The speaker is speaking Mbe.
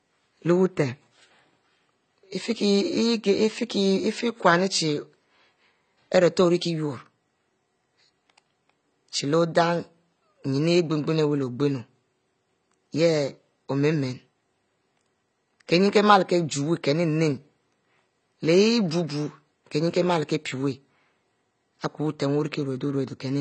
leh wu ifie kie igie kumu chie ari kie yurro chie leh odih nyin igule nyin ignnu-lognnu yah onime bie tem rie kie pub-bieo kimu.